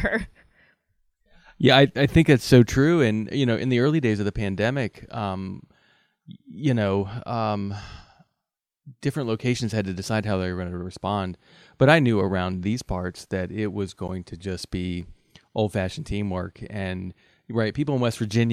Yeah, I, I think that's so true. And, you know, in the early days of the pandemic, um, you know, um, different locations had to decide how they were going to respond. But I knew around these parts that it was going to just be old fashioned teamwork. And, right, people in West Virginia